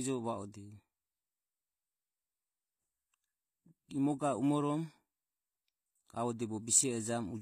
jovoromo, sa i jovoromo gavodeje bogo bisemuho